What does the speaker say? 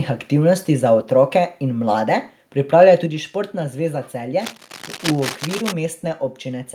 aktivnosti za otroke in mlade pripravlja tudi Športna zveza Celje v okviru Mestne občine